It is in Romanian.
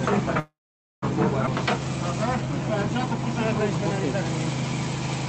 Așa să puși de aici penalitate.